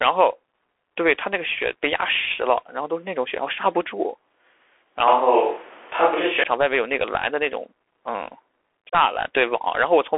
然后，对，它那个雪被压实了，然后都是那种雪，然后刹不住。然后它不是雪场外面有那个蓝的那种，嗯，栅栏对网，然后我从